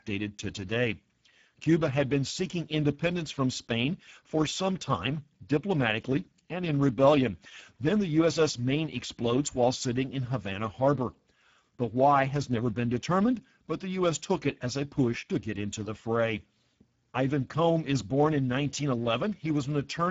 backdated to today. Cuba had been seeking independence from Spain for some time, diplomatically and in rebellion. Then the USS Maine explodes while sitting in Havana Harbor. The why has never been determined, but the U.S. took it as a push to get into the fray. Ivan Combe is born in 1911. He was an attorney